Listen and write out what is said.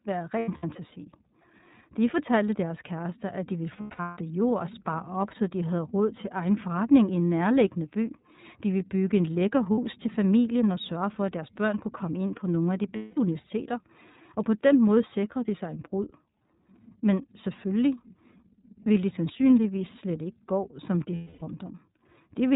været ren fantasi. De fortalte deres kærester, at de ville forpagte jord og spare op, så de havde råd til egen forretning i en nærliggende by. De ville bygge en lækker hus til familien og sørge for, at deres børn kunne komme ind på nogle af de bedste universiteter, og på den måde sikrede de sig en brud. Men selvfølgelig ville de sandsynligvis slet ikke gå, som de drømt om. Det